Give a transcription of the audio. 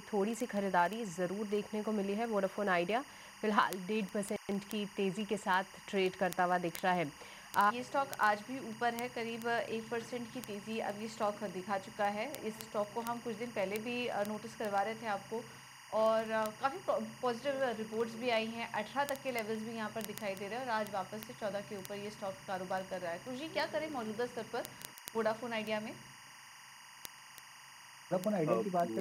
थोड़ी सी खरीदारी ज़रूर देखने को मिली है वोडाफोन आइडिया फिलहाल डेढ़ परसेंट की तेज़ी के साथ ट्रेड करता हुआ दिख रहा है ये स्टॉक आज भी ऊपर है करीब एक परसेंट की तेज़ी अब ये स्टॉक दिखा चुका है इस स्टॉक को हम कुछ दिन पहले भी नोटिस करवा रहे थे आपको और काफ़ी पॉजिटिव रिपोर्ट्स भी आई हैं अठारह तक के लेवल्स भी यहाँ पर दिखाई दे रहे हैं और आज वापस से चौदह के ऊपर ये स्टॉक कारोबार कर रहा है कुछ जी क्या करें मौजूदा स्तर पर वोडाफोन आइडिया में की बात